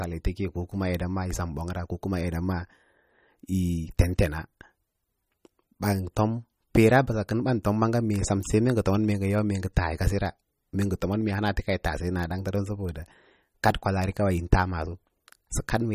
hamdasal eteke hana eɗa maa yi sem ɓongra hana eɗa maa yi tenteaa ɓan tomo peera mbəsa kən ɓan tom maaga mee sen ngə tomon hana ke eɗayi taa saye aɗangta ɗoa saboda kec kwəaari kawai ən taa maaso kaɗ ma